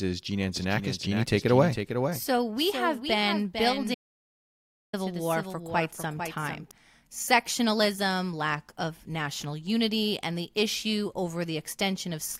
is Jeannie Anzanakis. Jeannie, take it away. So, we have been building Civil War for quite some time. Sectionalism, lack of national unity, and the issue over the extension of